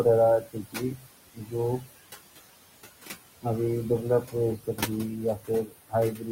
बड़ा साइजआ वोन्दा अर बिल्ली जरा छोटी साइजे वोन कुत्तो मुख ज़रा लम्बू जान वोन अर